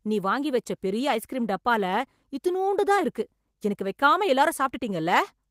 நீ வாங்கி வெச்ச பெரிய ஐஸ்க்ரீம் டப்பால, இத்துணூண்டுதான் இருக்கு... எனக்கு வைக்காம எல்லாரும் சாப்ட்டுட்டீங்கல்ல...